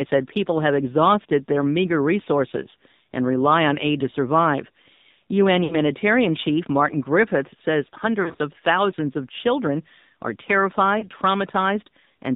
it said people have exhausted their meager resources and rely on aid to survive. UN humanitarian chief Martin Griffiths says hundreds of thousands of children are terrified, traumatized, and